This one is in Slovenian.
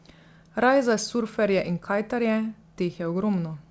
Raj za surferje in kajtarje, teh je ogromno.